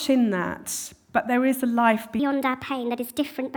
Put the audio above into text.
in that, but there is a life beyond our pain that is different